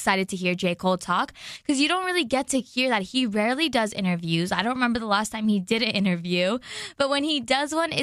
excited to hear J. Cole talk because you don't really get to hear that. He rarely does interviews. I don't remember the last time he did an interview, but when he does one,